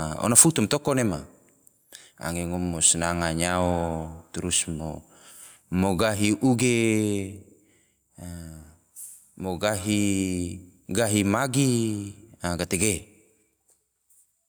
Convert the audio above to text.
ona fu toma toko ne ma. nege ngom sinanga nyao, trus mo gahi uge, mo gahi magi. a gatege.